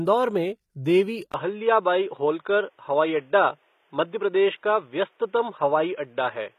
इंदौर में देवी अहिल्याबाई होल्कर हवाई अड्डा मध्य प्रदेश का व्यस्ततम हवाई अड्डा है।